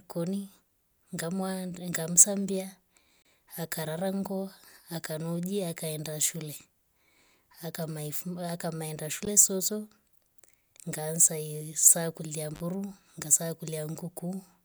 rikoni. ngamwa ngamsambya akarera ngo akanuji akaenda shule. akamaenda shule soso ngaanza yoye saa kulya mburu. ngasa kulya nguku.